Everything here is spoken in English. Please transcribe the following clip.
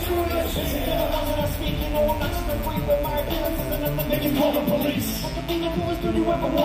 do this. Listen to the ones that are speaking, no know I'm not freak, but my appearance is another They can call the police. I can be the coolest dude you ever